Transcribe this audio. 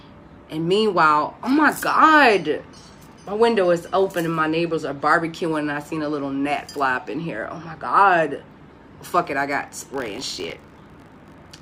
And meanwhile, oh my God, my window is open and my neighbors are barbecuing and I seen a little gnat fly up in here. Oh my God. Fuck it, I got spray and shit.